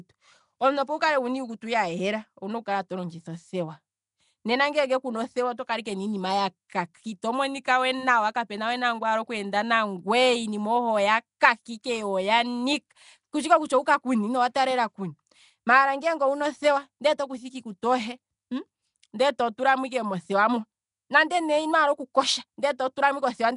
omuntu opo wu kale wuna iikutu ya yela. owuna oku kala to longitha othewa, nena ngele kapuna othewa oto kala ike niinima ya kaka, ito monika nawa, kapuna ngoka aala okweenda nangweye iinima yohe oya kaka ike yo oyanika, kutshi ike kutya owa taalela kuni na owuuka kuni, maala ngeenge owuna othewa ndele tokutha ike iikutu yohe ndele to tula mothewa mo, nande ne inwaala oku kosha, to tulamo ike othewa